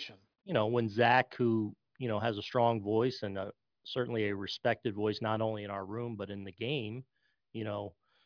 You know, when Zach, who, you know, has a strong voice and a, uh, certainly a respected voice, not only in our room, but in the game, you know,